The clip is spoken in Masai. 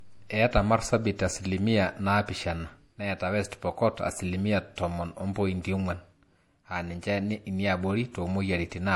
eeta marsabit asilimia naapishana, neeta west pokot asilimia tomon ompointi ong'wan aaninje iniaabori toomweyiaritin